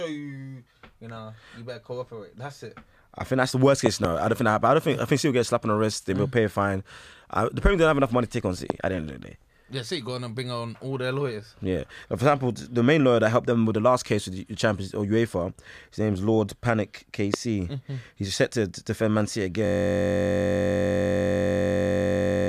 you, you know, you better cooperate. That's it. I think that's the worst case scenario. I don't think that I don't think I think City will get slapped on the wrist. They will mm. pay a fine. Uh, the Premier don't have enough money to take on City at the end of the day. Yeah, City going and bring on all their lawyers. Yeah. For example, the main lawyer that helped them with the last case with the Champions or UEFA, his name's Lord Pannick KC. Mm-hmm. He's set to defend Man City again,